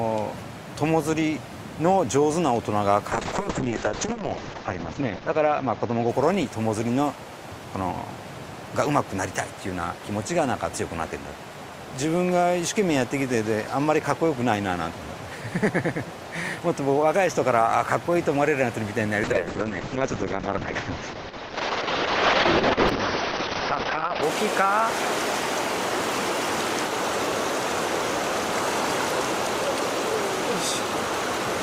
友釣りの上手な大人がかっこよく見えたっていうのもありますねだからまあ子供心に友釣りのこのがうまくなりたいっていうような気持ちがなんか強くなってるんだ自分が一生懸命やってきてであんまりかっこよくないななんて。もっと若い人からあかっこいいと思われるようなみたいになりたいけどねまあちょっと頑張らないからですおお高大きか